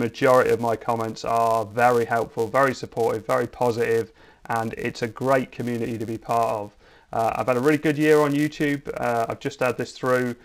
majority of my comments are very helpful, very supportive, very positive, and it's a great community to be part of. Uh, I've had a really good year on YouTube. Uh, I've just had this through,